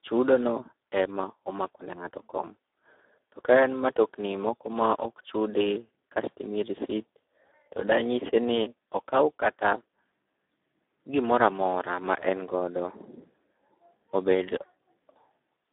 chudo no ema omakone ng'ato kom. To kaen matokni moko ma ok chude, kasto imiyi risit, to danyise ni okaw kata gimoramora ma en go obed